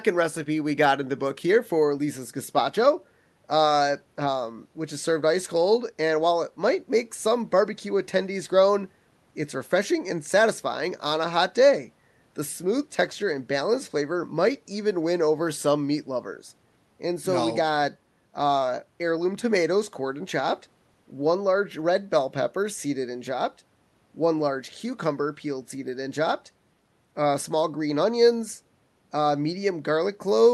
recipe we got in the book here for lisa's gazpacho uh, um, which is served ice cold and while it might make some barbecue attendees groan it's refreshing and satisfying on a hot day. The smooth texture and balanced flavor might even win over some meat lovers. And so no. we got uh, heirloom tomatoes cored and chopped, one large red bell pepper seeded and chopped, one large cucumber peeled, seeded, and chopped, uh, small green onions, uh, medium garlic clove,